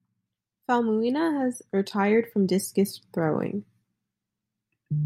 Faumuina has retired from discus throwing.